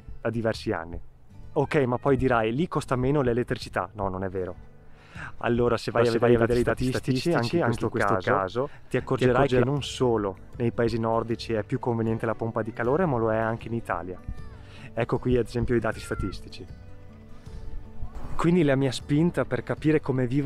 da diversi anni. Ok, ma poi dirai, lì costa meno l'elettricità. No, non è vero allora, se vai a vedere i dati statistici, anche in questo caso, ti accorgerai che non solo nei paesi nordici è più conveniente la pompa di calore, ma lo è anche in Italia. Ecco qui ad esempio i dati statistici. Quindi la mia spinta per capire come vivere